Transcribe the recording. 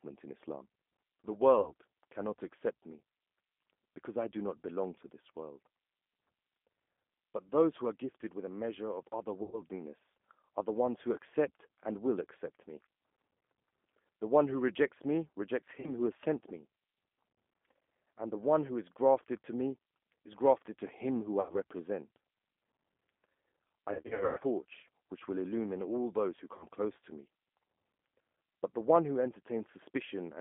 movement in Islam. The world cannot accept me because I do not belong to this world. But those who are gifted with a measure of otherworldliness are the ones who accept and will accept me. The one who rejects me rejects who has sent me and the one who is grafted to me is grafted to him who I represent. I bear a torch which will illumine all those who come close to me. But the one who entertains suspicion